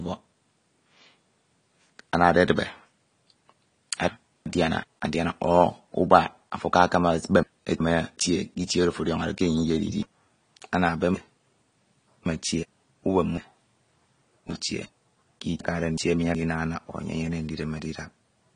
ebọk ana ededibe, adiana, adiana ọ ubak ato akakama ekpeme k'itie oro afo ọdiọñọde ke enye iyedi idi, ana emem etie k'itie emi akade ndinana ọ enye enyemde ndidi idap,